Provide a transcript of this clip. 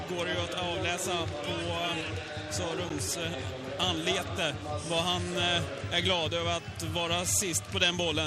går ju att avläsa på eh, Sörums eh, anlete vad han är glad över att vara sist på den bollen.